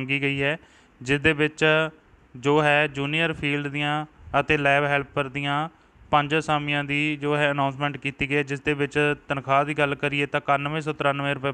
ਗਈ ਹੈ ਜਿਸ ਦੇ ਵਿੱਚ ਜੋ ਹੈ ਜੂਨੀਅਰ ਫੀਲਡ ਦੀਆਂ ਅਤੇ ਲੈਬ ਹੈਲਪਰ ਦੀਆਂ ਪੰਜ ਅਸਾਮੀਆਂ ਦੀ ਜੋ ਹੈ ਅਨਾਉਂਸਮੈਂਟ ਕੀਤੀ ਗਈ ਜਿਸ ਦੇ ਵਿੱਚ ਤਨਖਾਹ ਦੀ ਗੱਲ ਕਰੀਏ ਤਾਂ ਇਕਾਨਵੇਂ ਰੁਪਏ